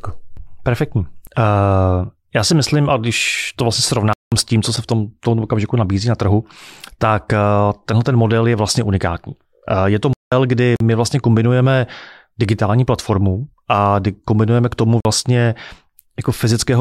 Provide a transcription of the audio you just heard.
Perfektní. Uh, Já si myslím, a když to vlastně srovnávám s tím, co se v tom, tom okamžiku nabízí na trhu, tak eh, tenhle ten model je vlastně unikátní. Eh, je to model, kdy my vlastně kombinujeme digitální platformu a kombinujeme k tomu vlastně jako fyzického